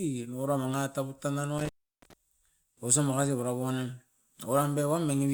ei mikuran unat tavut tanan ausim makasi pura puanem uram pe wam mangi